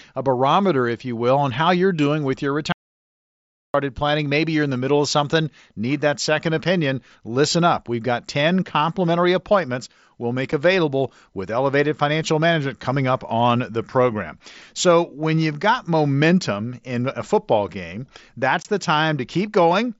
a barometer, if you will, on how you're doing with your retirement. started planning, maybe you're in the middle of something, need that second opinion. Listen up. We've got 10 complimentary appointments will make available with Elevated Financial Management coming up on the program. So, when you've got momentum in a football game, that's the time to keep going